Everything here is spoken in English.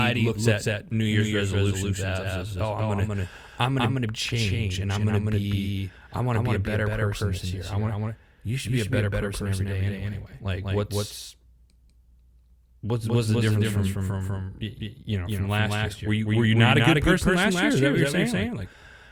looks at New Year's resolutions as is, oh, I'm gonna, I'm gonna change, and I'm gonna be, I want to be a better person this year. I want you should be a better person every day anyway. Like, what's, what's what's the difference mm-hmm. from from you know from last year? Were you were you not a good person last year? Is that what you're saying? Like,